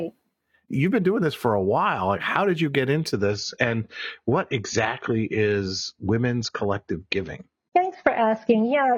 You've been doing this for a while. Like, how did you get into this, and what exactly is women's collective giving? Thanks for asking. Yeah,